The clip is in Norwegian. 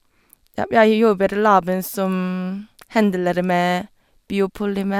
Ja, jeg jobber laben som handler med biopolymer.